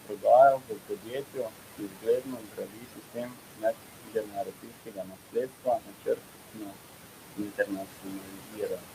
Prodajo v podjetju, ki zgledno gradi sistem medgeneracijskega nasledstva, načrtno internacionalizirajo.